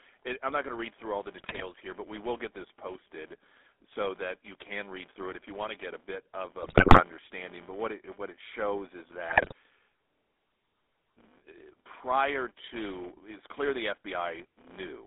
It, I'm not going to read through all the details here, but we will get this posted so that you can read through it if you want to get a bit of a better understanding. But what it, what it shows is that prior to it's clear the FBI knew